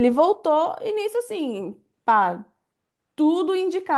voltou e nisso assim, pá, tudo indicava.